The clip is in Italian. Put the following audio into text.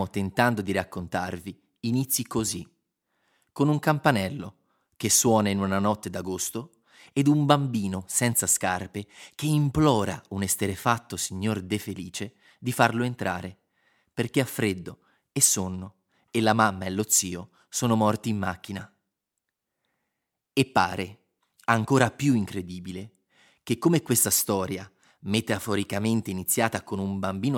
tentando di raccontarvi inizi così, con un campanello che suona in una notte d'agosto ed un bambino senza scarpe che implora un esterefatto signor De Felice di farlo entrare, perché ha freddo e sonno e la mamma e lo zio sono morti in macchina. E pare, ancora più incredibile, che come questa storia, metaforicamente iniziata con un bambino